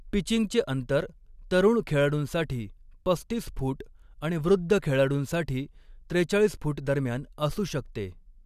पिचिंगचे अंतर तरुण खेळाडूंसाठी पस्तीस फूट आणि वृद्द खेळाडूंसाठी त्रेचाळीस फूट दरम्यान असू शकते.